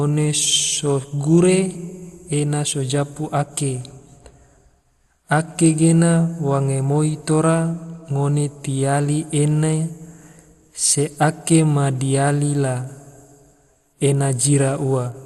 ngone sogure ena so japu ake, ake gena wange moi tora ngone tiali ene se ake ma diali la ena jira ua